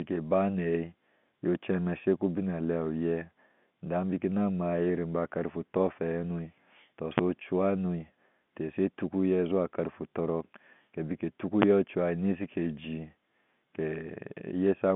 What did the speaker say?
nike bana aɛi iye ucome a ekusin alea oye injan bik anw mai iriba karfe tofai asho ocuhano, inteh sle tuk uye zuwakorfe ɔɔk kebik ke tuk uye euha nisi ke ji ke yesu